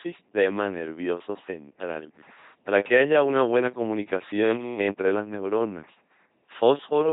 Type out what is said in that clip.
sistema nervioso central para que haya una buena comunicación entre las neuronas. Fósforo,